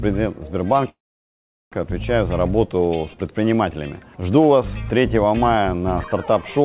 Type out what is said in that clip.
вице-президент Сбербанка, отвечаю за работу с предпринимателями. Жду вас 3 мая на стартап-шоу.